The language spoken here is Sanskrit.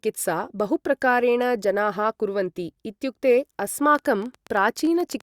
चिकित्सा बहुप्रकारेण जनाः कुर्वन्ति इत्युक्ते अस्माकं